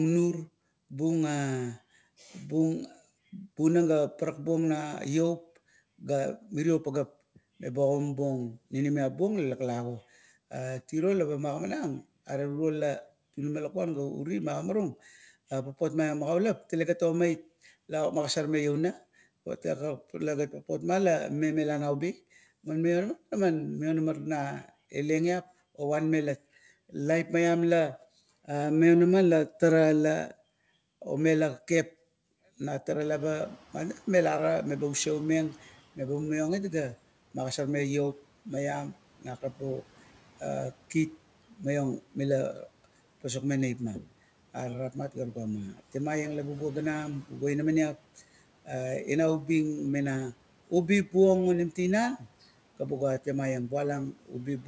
nur, bug a bung ga bunang ga parak buong na loup, ga mirio pageap eba ogimabuong ninimiap buong la laklago. E, tiro la ba magimanang are tiro la tunama lakua gau uri, magimarung papot ma magaulap la tale gan a mait la agosor meng louna osem ga papot ma la talegat mela naubi. Man maionamat la ma maionamat laileng gip ovanmeleat lapmaiam la maionama na tara la omela kekep, na tara la ba, me lara mela ga useu meng, beba mumaiongit ga magosormeng loup, maiam na kap bo kit maiong mila pasokmeng neipma. Are rapmat ga tuguma temaieng la bubo ganam bubo ianamaniap ina ubing mena ubi bong onim tinan, ga buga temaieng ina bulang ubi